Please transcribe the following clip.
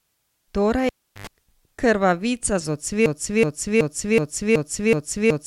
Torej, krvavica z ocvirki,